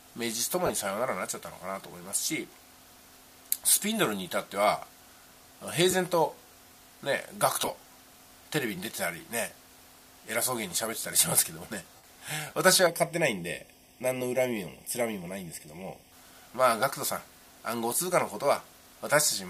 名実ともにさよならになっちゃったのかなと思いますしスピンドルに至っては平然とねガクトテレビに出てたりね偉そうげに喋ってたりしますけどもね 私は買ってないんで何の恨みもつみもないんですけどもまあ GACKT さん暗号通貨のことは私たちに